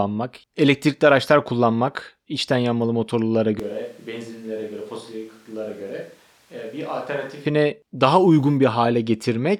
kullanmak, elektrikli araçlar kullanmak içten yanmalı motorlulara göre, benzinlilere göre, fosil yakıtlılara göre e, bir alternatifini daha uygun bir hale getirmek